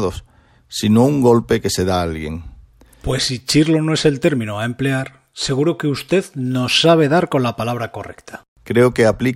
sino un golpe que se da a alguien. Pues si chirlo no es el término a emplear, seguro que usted no sabe dar con la palabra correcta. Creo que aplica